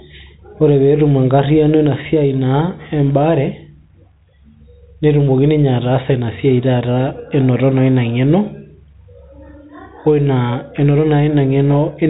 ore peetum enkarriyiano naa embaare netumoki ninye ataasa ina siai taata enoto naa ina ng'eno